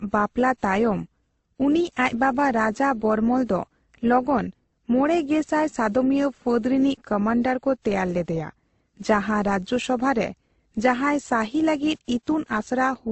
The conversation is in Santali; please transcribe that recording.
ᱵᱟᱯᱞᱟ ᱛᱟᱭᱚᱢ, ᱩᱱᱤ ᱟᱡ ᱵᱟᱵᱟ, ᱨᱟᱡᱟ ᱵᱚᱨᱢᱚᱞ ᱫᱚ ᱞᱚᱜᱚᱱ ᱢᱚᱲᱮ ᱜᱮᱥᱟᱭ ᱥᱟᱫᱚᱢᱤᱭᱟᱹ ᱯᱷᱟᱹᱫᱽ ᱨᱤᱱᱤᱡ ᱠᱟᱢᱟᱱᱰᱟᱨ ᱠᱚ ᱛᱮᱭᱟᱨ ᱞᱮᱫᱮᱭᱟ, ᱡᱟᱦᱟ ᱨᱟᱡᱥᱚᱵᱷᱟ ᱨᱮ ᱡᱟᱸᱦᱟᱭ ᱥᱟᱹᱦᱤ ᱞᱟᱹᱜᱤᱫ ᱤᱛᱩᱱ ᱟᱥᱲᱟ